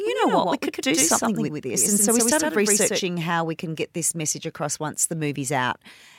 Well, you know what? We could do something with this. And so we started researching how we can get this message across once the movie's out